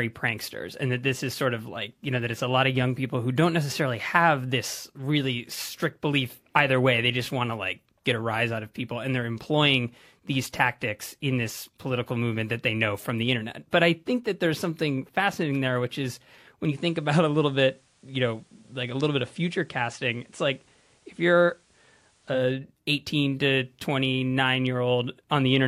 pranksters and that this is sort of like, you know, that it's a lot of young people who don't necessarily have this really strict belief either way. They just want to like get a rise out of people and they're employing these tactics in this political movement that they know from the internet. But I think that there's something fascinating there, which is when you think about a little bit, you know, like a little bit of future casting, it's like if you're a 18 to 29 year old on the